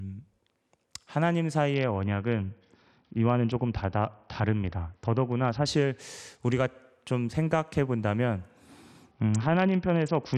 하나님 사이의 언약은 이와는 조금 다다, 다릅니다. 더더구나 사실 우리가 좀 생각해 본다면 음, 하나님 편에서 굳이